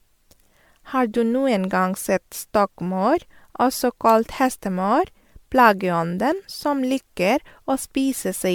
Har du noen gang sett stokkmaur, også kalt hestemaur, plageånden som liker å spise